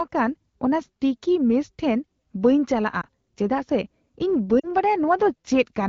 ᱟᱠᱟᱱ ᱚᱱᱟ ᱥᱴᱤᱠᱤ ᱢᱮᱥ ᱴᱷᱮᱱ ᱵᱟᱹᱧ ᱪᱟᱞᱟᱜᱼᱟ ᱪᱮᱫᱟᱜ ᱥᱮ ᱤᱧ ᱵᱟᱹᱧ ᱵᱟᱰᱟᱭᱟ ᱱᱚᱶᱟᱫᱚ ᱪᱮᱫ ᱠᱟᱱᱟ